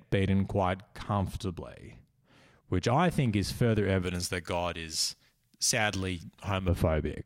beaten quite comfortably, which I think is further evidence that God is sadly homophobic.